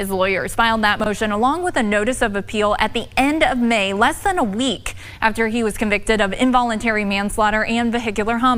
His lawyers filed that motion along with a notice of appeal at the end of May, less than a week after he was convicted of involuntary manslaughter and vehicular